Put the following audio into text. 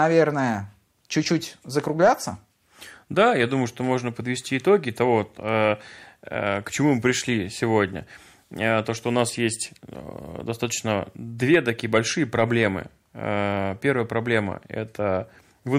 наверное, чуть-чуть закругляться. Да, я думаю, что можно подвести итоги того, э, Э, к чему мы пришли сегодня. Э, то, что у нас есть э, достаточно две такие большие проблемы. Первая проблема – это в